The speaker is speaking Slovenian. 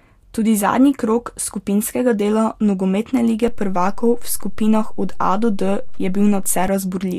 Tudi zadnji krog skupinskega dela nogometne lige prvakov v skupinah od A do D je bil nadvse razburljiv.